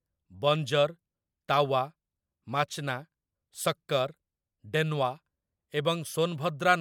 ବଞ୍ଜର୍, ତାୱା, ମାଚ୍‌ନା, ଶକ୍କର୍, ଡେନ୍ୱା ଏବଂ ସୋନ୍‌ଭଦ୍ରା